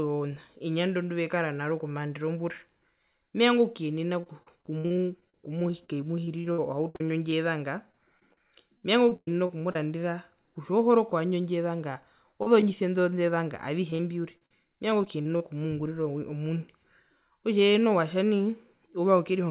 oo enyando nduvekara naro komaandero wombura mevanga okuyenena okumuu okumu okukemuhirira ohauto ndji ndjevanga mevanga okuyenena okumurandera kutja ohorokova ndji ndjevanga ozondjise ndo ndevanga avihe mbi uriri mevanga okuyenena okumungurira omuni okutja eye noho watja nai uvanga okukerihonga